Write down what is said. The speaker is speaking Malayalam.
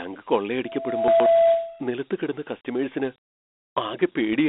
ബാങ്ക് കൊള്ളയടിക്കപ്പെടുമ്പോൾ നിലത്തു കിടന്ന കസ്റ്റമേഴ്സിന് ആകെ പേടിയായി